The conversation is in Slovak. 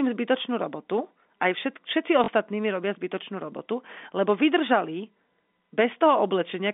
zbytočnú robotu, aj všet, všetci ostatní mi robia zbytočnú robotu, lebo vydržali bez toho oblečenia,